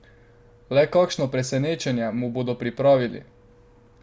Le kakšno presenečenje mu bodo pripravili?